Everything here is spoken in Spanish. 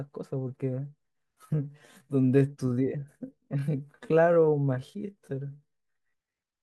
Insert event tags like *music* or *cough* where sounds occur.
cosas, porque donde estudié, *laughs* claro, un magíster.